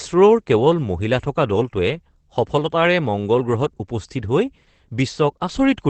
ইছৰোৰ কেৱল মহিলা থকা দলটোৱে সফলতাৰে মঙ্গল গ্ৰহত উপস্থিত হৈ বিশ্বক আচৰিত